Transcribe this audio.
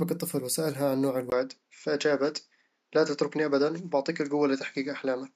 الطفل وسألها عن نوع الوعد، فأجابت: "لا تتركني أبدًا، وبعطيك القوة لتحقيق أحلامك